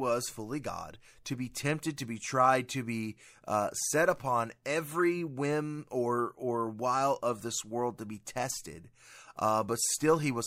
was fully God to be tempted, to be tried, to be uh, set upon every whim or, or while of this world to be tested, uh, but still he was